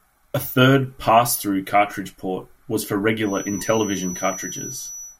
A third pass-through cartridge port was for regular Intellivision cartridges.